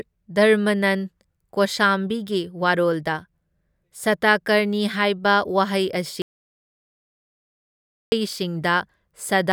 ꯙꯔꯃꯅꯟ ꯀꯣꯁꯥꯝꯕꯤꯒꯤ ꯋꯥꯔꯣꯜꯗ ꯁꯇꯀꯔꯅꯤ ꯍꯥꯏꯕ ꯋꯥꯍꯩ ꯑꯁꯤ ꯋꯥꯍꯩꯁꯤꯡꯗ ꯁꯗ